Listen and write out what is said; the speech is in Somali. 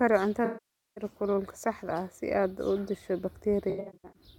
kari cuntada heerkulka saxda ah si aad u disho bakteeriyada.